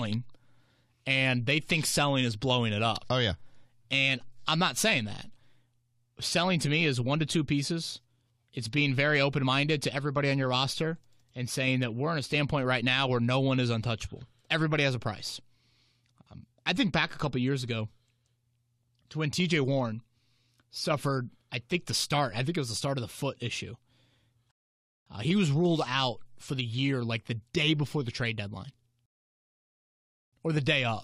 and they think selling is blowing it up. Oh yeah, and I'm not saying that. Selling to me is one to two pieces. It's being very open minded to everybody on your roster and saying that we're in a standpoint right now where no one is untouchable. Everybody has a price. Um, I think back a couple years ago to when T.J. Warren suffered I think the start. I think it was the start of the foot issue. Uh, he was ruled out for the year like the day before the trade deadline or the day of.